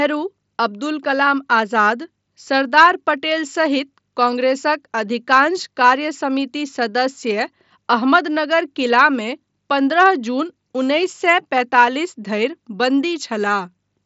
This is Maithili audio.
नेहरू, अब्दुल कलाम आजाद, सरदार पटेल सहित कांग्रेसक अधिकांश कार्यसमिति सदस्य अहमदनगर किला मे पन्द्रह जून उन्नैस सए पैंतालिस धरि बन्दी छलाह।